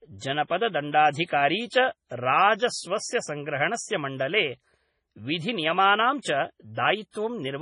जनपददण्डाधिकारी च राजस्वस्य संग्रहणस्य मण्डले विधिनियमानां च दायित्त्वं निर्वहति।